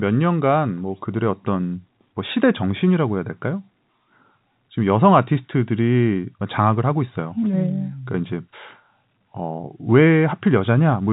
몇 년간 뭐 그들의 어떤 뭐 시대 정신이라고 해야 될까요? 지금 여성 아티스트들이 장악을 하고 있어요. 네. 그러니까 이제 어, 왜 하필 여자냐? 뭐